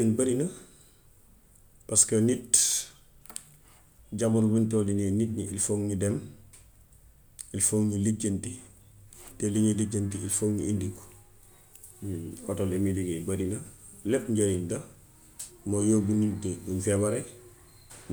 barina paska nit, jamano biñ tollu nii ñi il faut ñu dem, il faut ñu lijjanti, te li ñuy lijjanti il faut ñu indi ko. Oto la muy liggéey barina lépp njariñ la; mooy yóbbu nit ñi buñ feebare, mooye,